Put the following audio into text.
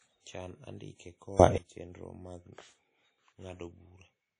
chan andike koa e chenro mag ngado bura